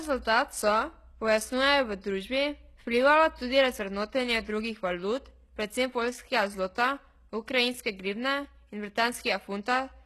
rezultat so, pojasnjujejo v družbi, vplivala tudi razvrednotenja drugih valut, predvsem poljskega zlota, ukrajinske grivne in britanskega funta,